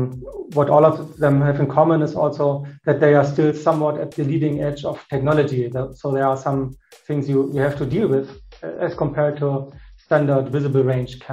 what all of them have in common is also that they are still somewhat at the leading edge of technology. So there are some things you, you have to deal with uh, as compared to standard visible range